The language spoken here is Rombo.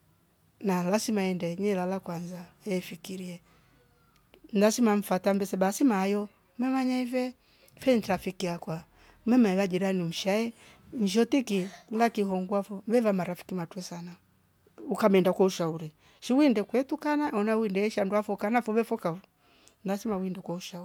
na lazima aende nyelala efikirie lazima mfatambe sebasi mayo mama nyaive fenkia feke yakwa mama we jirani humshae nshotiki lakihongwa vo veva marafiki matuwe sana ukamenda kwa shauri, shiwi nde kwekutakana ona wile shandua fokana fove foka oo lazima windo kwa shauri